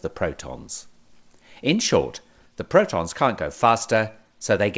the protons. In short, the protons can't go faster, so they